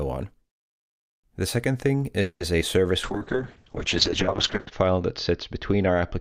on. The second thing is a service worker, which is a JavaScript file that sits between our